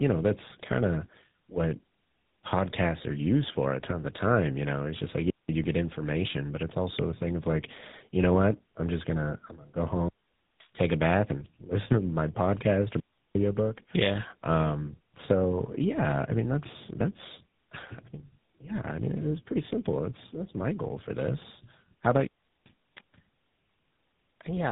you know, that's kind of what podcasts are used for a ton of the time. You know, it's just get information, but it's also a thing of like, you know what? I'm just gonna I'm gonna go home take a bath and listen to my podcast audiobook. Yeah. Um. So yeah, I mean that's that's, I mean yeah, I mean it is pretty simple. That's that's my goal for this. How about Yeah,